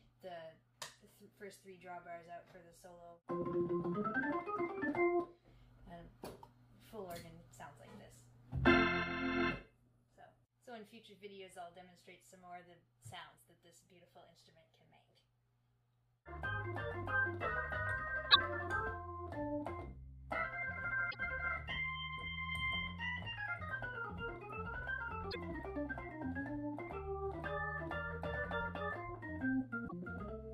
The, the th first three drawbars out for the solo. And full organ sounds like this. So in future videos, I'll demonstrate some more of the sounds that this beautiful instrument can make.